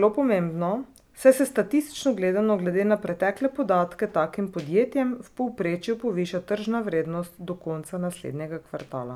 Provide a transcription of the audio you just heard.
pomembno, saj se statistično gledano glede na pretekle podatke takim podjetjem v povprečju poviša tržna vrednost do konca naslednjega kvartala.